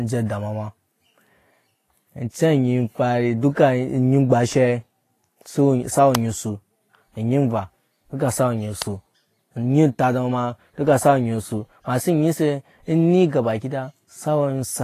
enje ada ma ba ocɛ onyi emparie duka nu onyi emgba enshee sa we onyi su onyi enva duka sa we onyi su onyi entats ma duuka sai we onyi su ema si nyi se eni gabakida.